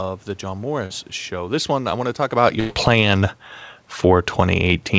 of The John Morris Show. This one, I want to talk about your plan for 2018.